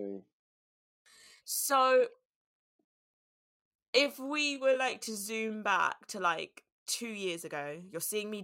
Sorry. So, if we were like to zoom back to like two years ago, you're seeing me